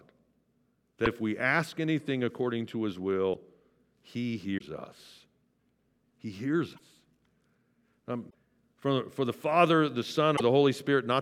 that if we ask anything according to his will, he hears us. He hears Um, for, for the Father, the Son, the Holy Spirit not